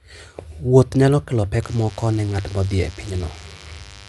Wuoth nyalo kelo pek moko ne ng'at modhi e pinyno.